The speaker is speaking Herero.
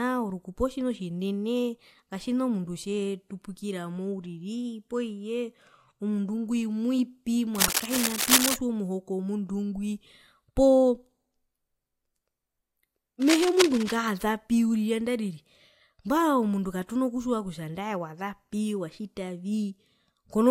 orukupo otjina otjinenee katjina omundu tjetupukiramo uriri pooyee omundu ngwi umwii pii mwahakaena pii motjiwa omuhoko womundu ngwi poo mehee omundu ngazapi uriri andarire mbwae omundu katuna kutjiwa kutja andae wazapi watjitavii kona